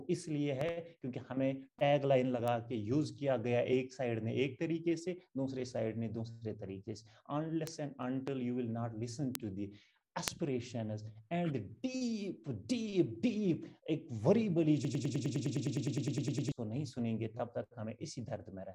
इसलिए है क्योंकि हमें टैग लाइन लगा के यूज किया गया एक साइड ने एक तरीके से दूसरे साइड ने दूसरे तरीके से unless and until you will not listen to the aspiration and deep deep deep एक वरी बली उसको नहीं सुनेंगे तब तक हमें इसी दर्द में